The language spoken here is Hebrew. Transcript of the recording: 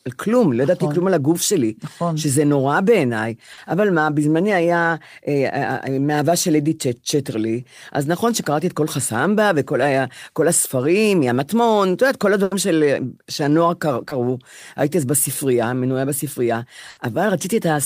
על כלום, נכון. לא ידעתי נכון. כלום על הגוף שלי. נכון. שזה נורא בעיניי. אבל מה, בזמני היה אה, אה, אה, מאהבה של אדי צ'טרלי, אז נכון שקראתי את כל חסמבה וכל היה, כל הספרים, ים מטמון, את יודעת, כל הדברים של, שהנוער קר, קראו. הייתי אז בספרייה, מנויה בספרייה, אבל רציתי את, הס,